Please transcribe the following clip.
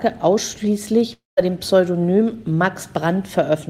ausschließlich dem Pseudonym "Max Brand"